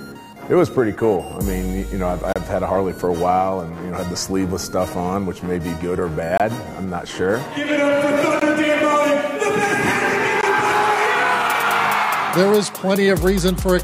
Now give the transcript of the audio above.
it was pretty cool. I mean, you know, I've, I've, had a Harley for a while and, you know, had the sleeveless stuff on, which may be good or bad. I'm not sure. Give it up for Thunder Dan Majerle, there is plenty of reason for